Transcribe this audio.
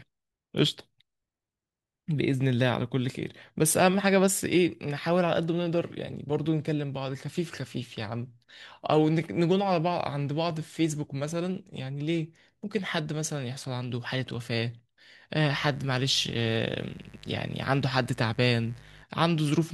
قشطة بإذن الله على كل خير بس أهم حاجة بس إيه نحاول على قد ما نقدر يعني برضو نكلم بعض خفيف خفيف يا عم أو نك- نكون على بعض عند بعض في فيسبوك مثلا يعني ليه ممكن حد مثلا يحصل عنده حالة وفاة آه، حد معلش آه، يعني عنده حد تعبان عنده ظروف